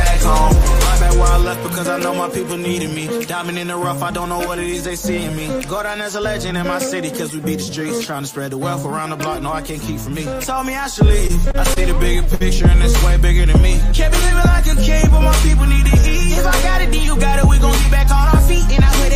my people needed me. Diamond in the rough, I don't know what it is they see in me. Go down as a legend in my city, cause we beat the streets. Trying to spread the wealth around the block, no, I can't keep from me. Told me I should leave. I see the bigger picture, and it's way bigger than me.